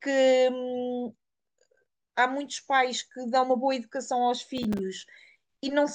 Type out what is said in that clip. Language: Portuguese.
hum, há muitos pais que dão uma boa educação aos filhos e não se